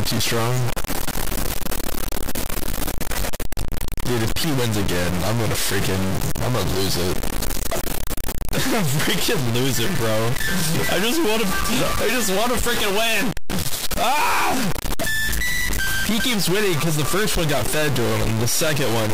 too strong. Dude, if Pete wins again, I'm gonna freaking, I'm gonna lose it. freaking lose it, bro. I just want to, I just want to freaking win. Ah! He keeps winning because the first one got fed to him, and the second one